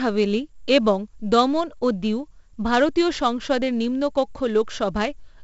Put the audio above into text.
হাভেলি এবং দমন ও দিউ ভারতীয় সংসদের নিম্নকক্ষ লোকসভায়